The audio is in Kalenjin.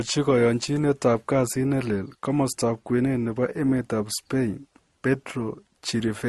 koyonchinet ab kasit ne lel komostab kwenet nebo emetab Spain Pedro Chirivella.